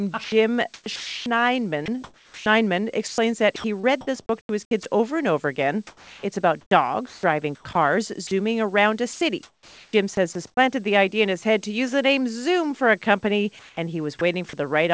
Jim Scheinman, Scheinman explains that he read this book to his kids over and over again. It's about dogs driving cars zooming around a city. Jim says this planted the idea in his head to use the name Zoom for a company, and he was waiting for the right